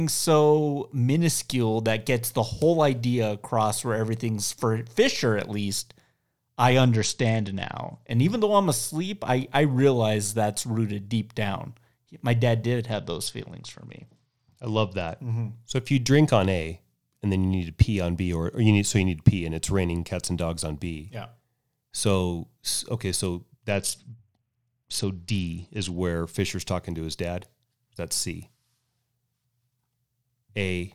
so minuscule that gets the whole idea across where everything's for Fisher, at least. I understand now. And even though I'm asleep, I, I realize that's rooted deep down. My dad did have those feelings for me. I love that. Mm-hmm. So if you drink on A, and then you need to pee on B, or, or you need so you need to pee, and it's raining cats and dogs on B. Yeah. So okay, so that's so D is where Fisher's talking to his dad. That's C. A,